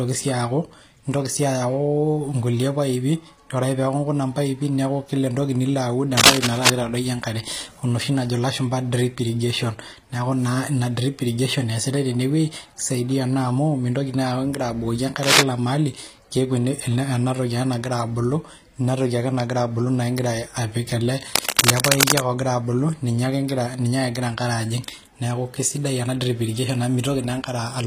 niun sii ninche mpaipi te kila orkereri tenoshi najo ilashumba drip irrigation ore ena drip irrigation naa keisaidia amuu mintoki api enkare te kila maali, keeku ele paeki ake ejing enkare kila obo nimintoki